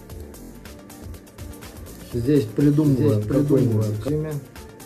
Здесь придумываем какое-нибудь имя,